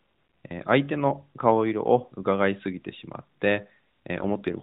えー、相手の顔色を伺いすぎてしまって、え思っている